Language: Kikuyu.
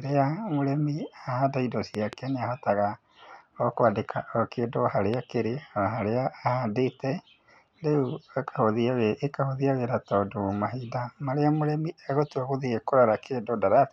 rĩrĩa mũrĩmi ahanda indo ciake nĩ ahotaga o kwandĩka o kĩndũ harĩa kĩrĩ, na harĩa ahandĩte, rĩu ĩkahũthia wĩra tondũ mahinda marĩa mũrĩmi egũtua gũthiĩ kũrora kĩndũ ndaratinda